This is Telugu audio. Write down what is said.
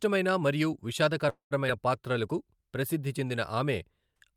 మరియు విషాదకరమైన పాత్రలకు ప్రసిద్ధి చెందిన ఆమె